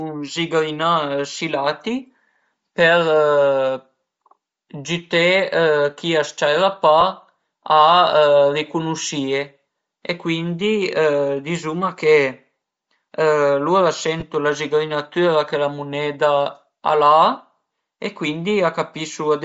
sun zigrinà si lati per giüté chi a s-ciaira pa a ricunusìe e cuindi dizuma che lur a sentu la zigrinatüra che la muneda al a e cuindi a capisu ad